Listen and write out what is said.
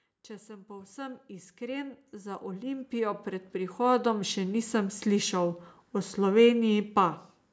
Če sem povsem iskren, za Olimpijo pred prihodom še nisem slišal, o Sloveniji pa.